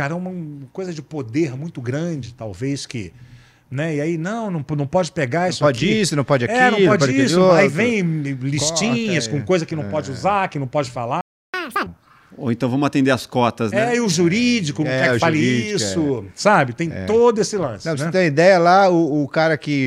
cara. É uma coisa de poder muito grande, talvez que. Né? E aí, não, não, não pode pegar não isso pode aqui. isso, não pode é, aquilo. É, não pode, pode isso. Aí vem listinhas Corta, com é. coisa que não é. pode usar, que não pode falar, sabe? Ou então vamos atender as cotas, né? É, e o jurídico, é, como é que é fale isso? É. Sabe? Tem é. todo esse lance. Não, né? Você tem ideia lá, o, o cara que